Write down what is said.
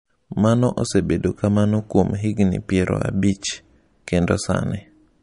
Mano osebedo kamano kuom higni piero abich kendo sani.